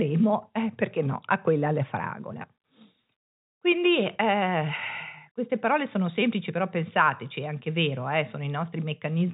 passeremo, eh, perché no, a quella alla fragola. Quindi eh, queste parole sono semplici, però pensateci, è anche vero, eh, sono i nostri meccanismi